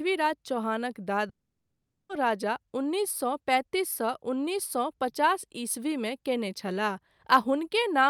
पृथ्वीराज चौहानक दादा अरनोराजा उन्नीस सौ पैंतीस सँ उन्नीस सौ पचास ईस्वीमे कयने छलाह आ हुनके नाम